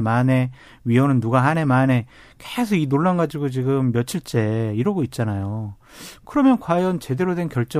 만에 위원은 누가 한해 만에 계속 이 논란 가지고 지금 며칠째 이러고 있잖아요. 그러면 과연 제대로 된 결정을